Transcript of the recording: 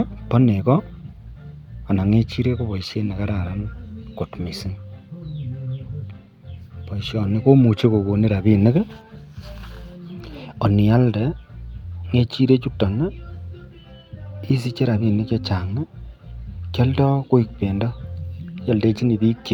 ba nego anan ngechirek kokararan kot mising baishoni komuch kokonin rabishek onialde ngechirek chuton bisiche rabinik chechang kialdo koik bendo iyaldejlchini bik